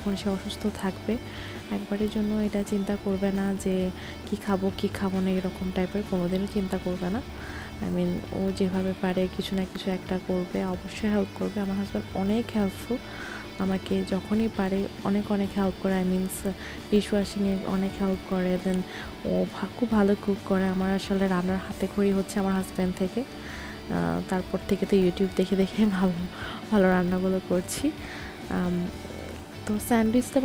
যখন সে অসুস্থ থাকবে একবারের জন্য এটা চিন্তা করবে না যে কি খাবো কি খাবো না এরকম টাইপের কোনোদিনও চিন্তা করবে না আই মিন ও যেভাবে পারে কিছু না কিছু একটা করবে অবশ্যই হেল্প করবে আমার হাজব্যান্ড অনেক হেল্পফুল আমাকে যখনই পারে অনেক অনেক হেল্প করে আই মিনস ডিশ ওয়াশিংয়ে অনেক হেল্প করে দেন ও খুব ভালো কুক করে আমার আসলে রান্নার হাতে খড়ি হচ্ছে আমার হাজব্যান্ড থেকে তারপর থেকে তো ইউটিউব দেখে দেখে ভালো ভালো রান্নাগুলো করছি তো স্যান্ডউইচটা